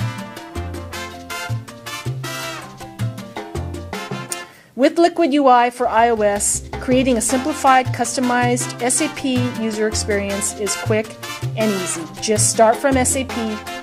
With Liquid UI for iOS, creating a simplified, customized SAP user experience is quick and easy. Just start from SAP,